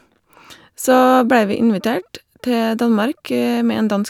Så ble vi invitert til Danmark med en dansk